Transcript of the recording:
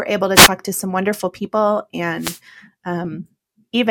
able to talk to some wonderful people, and um, even